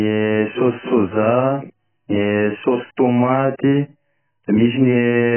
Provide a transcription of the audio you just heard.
gne saosy sôza, gne saosy tômaty, da misy gne